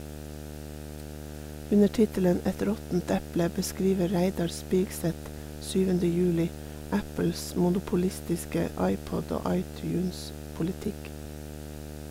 Under tittelen "Et råttent eple" beskriver Reidar Spigseth 7. juli Apples monopolistiske iPod- og iTunes-politikk.